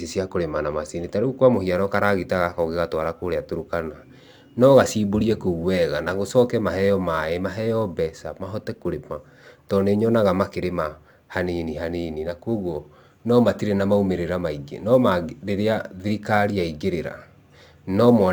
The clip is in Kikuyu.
cia kũrima na macini. Ta rĩu kwa mũhiano karagita gaka ũngĩgatwara kũrĩa Turũkana no gachimbũrie kũu wega na gũchoke maheo maĩ, maheo mbeca mahote kũrĩma, to nĩnyonaga makĩrĩma hanini hanini, na kogwo no matĩrĩ na maũmĩrĩra maingĩ no rĩrĩa thirikari yaingĩrĩra nomone